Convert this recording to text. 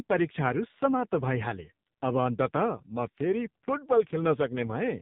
परीक्षाहरू समाप्त भइहाले, अब अन्ततः म फेरि फुटबल खेल्न सक्ने भएँ।